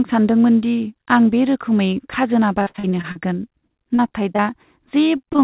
सानदोंमोन दि आं बे रोखोमै खाजोना बासायनो हागोन, नाथाय दा जेबो